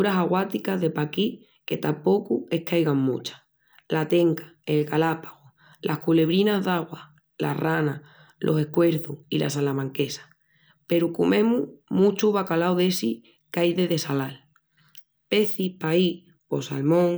aguáticas de paquí que tapocu es qu'aigan muchas: la tenca, el galápagu, las culebrinas d'augua las ranas, los escuerçus i las salamanquesas. Peru comemus muchu bacalau d'essi qu'ai de dessalal. Pecis paí pos salmón,